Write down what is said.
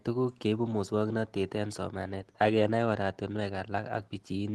tuguk cheibu musognatet eng' somanet ak kenai oratinwek alak ak pichinwek